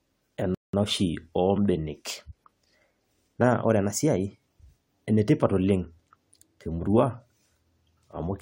enoshi obenek. Naa ore enasiai, enetipat oleng' temurua, amu